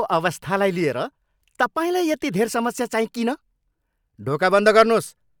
अवस्थालाई लिएर तपाईँलाई यति धेर समस्या चाहिँ किन? ढोका बन्द गर्नुहोस्